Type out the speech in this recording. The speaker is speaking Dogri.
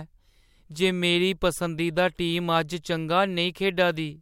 ऐ जे मेरी पसंदीदा टीम अज्ज चंगा नेईं खेढा दी।